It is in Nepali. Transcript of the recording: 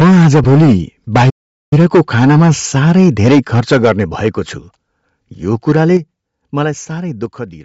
म आजभोलि बाहिरको खानामा साह्रै धेरै खर्च गर्ने भएको छु। यो कुराले मलाई साह्रै दुःख